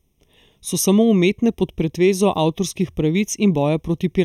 So samo umetne pod pretvezo avtorskih pravic in boja proti